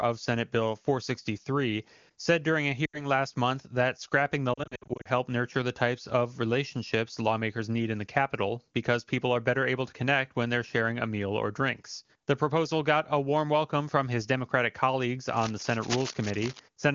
of Senate Bill 463, said during a hearing last month that scrapping the limit would help nurture the types of relationships lawmakers need in the Capitol because people are better able to connect when they're sharing a meal or drinks. The proposal got a warm welcome from his Democratic colleagues on the Senate Rules Committee.